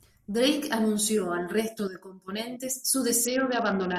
Drake anunció al resto de componentes su deseo de abandonar